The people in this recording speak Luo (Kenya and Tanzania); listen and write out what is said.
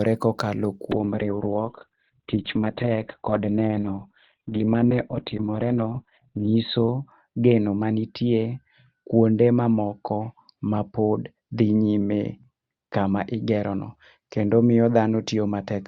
kokalo kuom riwuok, tich matek kod neno. Gimane otimoreno nyiso geno mantie kuonde mamoko mapod dhi nyime kama igerono kendo miyo dhano tiyo matek